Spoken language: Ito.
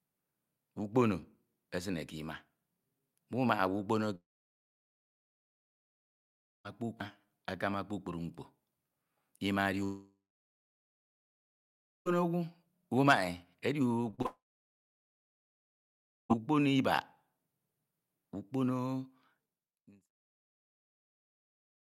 nkpono esine kima numaha owu ukponoke kpu mkpo akama kpukpru mkpo ima edi owu umahae edi ukpono ukpono ibek ukpono usahi umaha owu